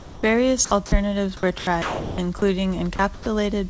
Various alternatives were tried, including encapsulated